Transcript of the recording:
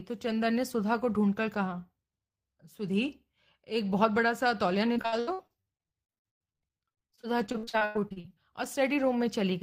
तो चंदन ने सुधा को ढूंढकर कहा सुधी एक बहुत बड़ा सा तौलिया निकाल दो सुधा चुपचाप उठी और स्टडी रूम में चली